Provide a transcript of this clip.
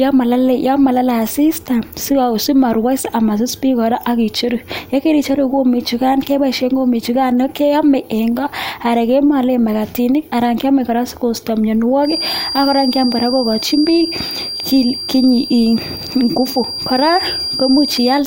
yon malalei asista simarwoiso ama suus biik kora aki cheeru, ye kecheru kumik chekan kepoishe kumik chekan keame eng koo anan kemalen makatinik anan kiame koraskonsi tamanawok ako kora kiam kora kokochin biik nguvu ,kora, komuch ialde